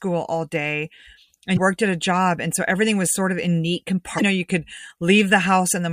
school all day and worked at a job. And so everything was sort of in neat compartments. know, you could leave the house in the